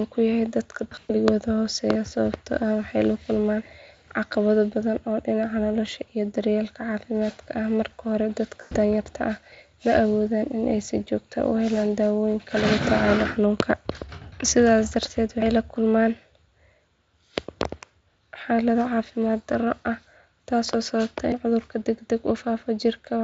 ku yahay dadka dakhligoodu hooseeyo sababtoo ah waxay la kulmaan caqabado badan oo dhinaca nolosha iyo daryeelka caafimaadka ah marka hore dadka danyarta ah ma awoodaan in ay si joogto ah u helaan daawooyinka lagula tacaalo xanuunka sidaas darteed waxay la kulmaan xaalado caafimaad darro ah taasoo sababa cudurku degdeg ugu faafo jirka